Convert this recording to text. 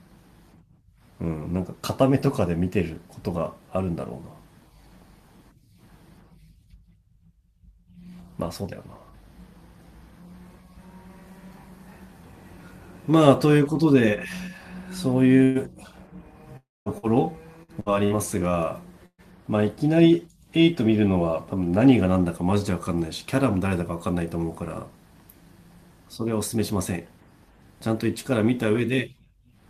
うな。うん。なんか片目とかで見てることがあるんだろうな。まあそうだよな。まあということで、そういうころはありますが、まあいきなり8見るのは多分何が何だかマジで分かんないしキャラも誰だか分かんないと思うからそれはお勧めしません。ちゃんと一から見た上で